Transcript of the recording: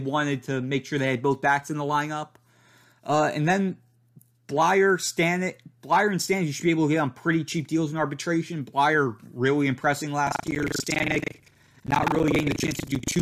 wanted to make sure they had both bats in the lineup. Uh, and then Bleier, Stan, Bleier and Stanek, you should be able to get on pretty cheap deals in arbitration. Bleier really impressing last year. Stanek not really getting the chance to do too